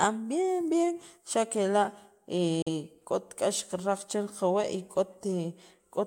bien bien xa kela' k'ot k'ax karaq chel qawee' y k'oti